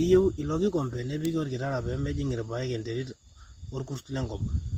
eyieu ilokombe nepiki orkitara pee mejing irpaek enterit orkurt lenkop